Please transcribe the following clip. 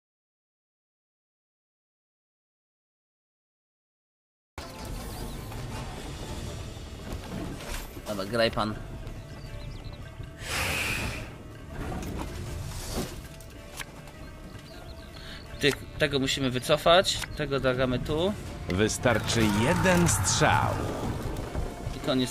Dobra, graj pan. Tego musimy wycofać, tego dagamy tu. Wystarczy jeden strzał. I koniec